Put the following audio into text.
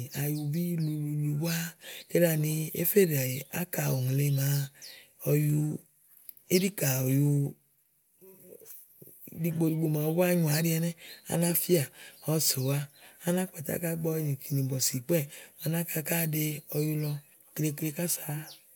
ayubí ululuulu búá, kele àni èé fe ɖè áka ùŋle màa ɔyu, íɖìkà ɔ̀yu ɖìigbo ɖìigbo màawu búá nyoà áɖi ɛnɛ, áná fíàà ɔwɔ sòwa, áná kpàtà ákà ígbɔ ɔwɔ nì tìnì bɔ̀sììkpɛ́ɛ̀ ɔwɔ náka ká àá ɖe ɔyu lɔ klekle kása